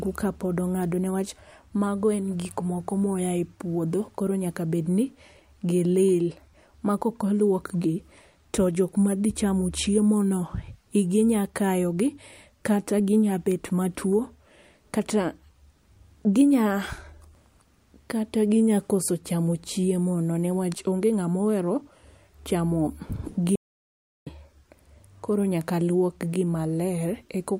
ka pod ionge ne wach ma go en gik moko ma oa e puodho koro nyaka bed n gi lil. Ma kok olwok gi to jok ma dhi chamo chiemo no igi nya kayo gi ,kata gi nya bet ma two kata gi nya koso chamo chiemo no ni wach onge ng'ama ohero chamo gi koro nyaka lwok gi maler e